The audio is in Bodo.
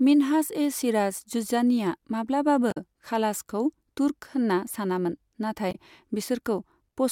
मिन्हाज ए सिराज जुज्जानीआ माब्लाबाबो खालाजखौ तुर्क होनना सानामोन, नाथाय बिसोरखौ